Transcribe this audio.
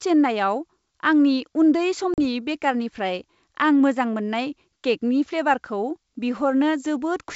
चेन्नाइआव आंनि उन्दै समनि बेकारनिफ्राय आं मोजां मोन्नाय केकनि फ्लेबारखौ बिहरनो जोबोद